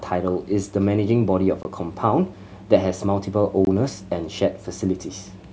title is the managing body of a compound that has multiple owners and shared facilities